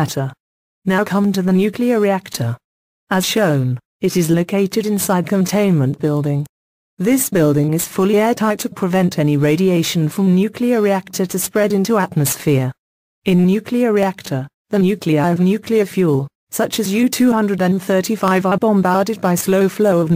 matter. Now come to the nuclear reactor. As shown, it is located inside containment building, this building is fully airtight to prevent any radiation from nuclear reactor to spread into atmosphere. In nuclear reactor, the nuclei of nuclear fuel, such as U-235 are bombarded by slow flow of